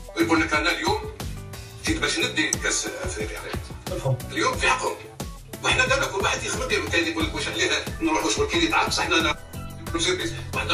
ويقول لك انا اليوم جيت باش ندي كاس افريقيا اليوم في حقهم وحنا دابا كل واحد يخدم ديالو كاين اللي يقول لك واش عليها نروحوا شغل كاين اللي تعب بصح حنا واحد